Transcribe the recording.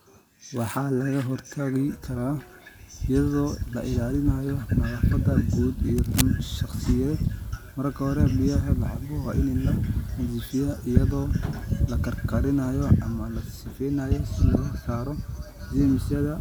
marka hore biyaha waa in lanadiifiyo,